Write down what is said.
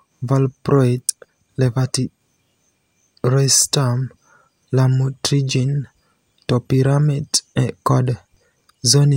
valproate, levetiracetam, lamotrigine, topiramate kod